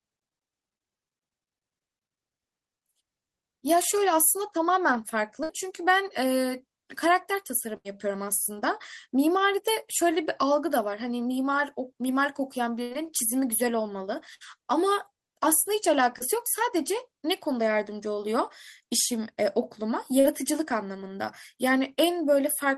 Ya şöyle aslında tamamen farklı. Çünkü ben e, karakter tasarımı yapıyorum aslında. Mimaride şöyle bir algı da var. Hani mimar o, mimarlık okuyan birinin çizimi güzel olmalı. Ama aslında hiç alakası yok. Sadece ne konuda yardımcı oluyor işim e, okuluma? Yaratıcılık anlamında. Yani en böyle